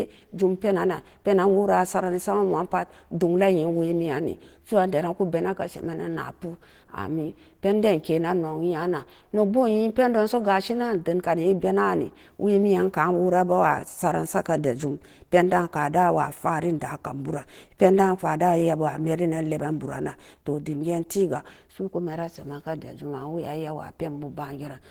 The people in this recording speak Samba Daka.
jum pee nan-nan pee nan wora a saram née sama mum man pat doug la an wee mi'an nee su'u andarak ku bena ka semen nee na poo amin, peen den kenan nog ye'an nan nog boo e yeen pen don so ga shi nan e dang kari e bee na ni wee mi'an ka'n. Wora a bewa saren sa ka'ajum pen da ka daa wa faree da kan bu ran pen da waa fadee ne leben buran nan toh dim ge'en tee ga su'u ku meera semen ka dari kan woo wa pen boo bangeren nan